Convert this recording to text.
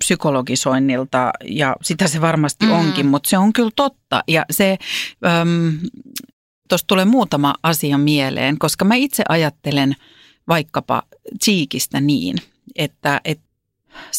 psykologisoinnilta ja sitä se varmasti mm. onkin, mutta se on kyllä totta. Ja se, äm, tuossa tulee muutama asia mieleen, koska mä itse ajattelen vaikkapa Tsiikistä niin, että, että